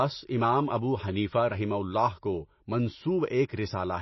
امام ابو حنیفہ رَحِمَہُ اللہ کو منسوب ایک رسالہ